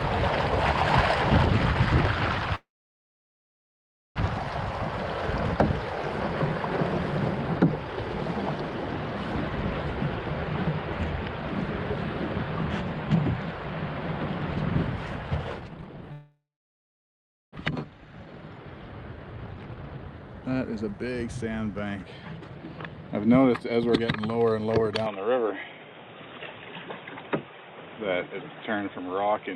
That is a big sandbank. I've noticed as we're getting lower and lower down the river that it's turned from rock into